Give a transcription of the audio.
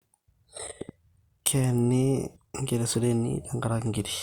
Keeni inkeresureni tenkaraki nkirik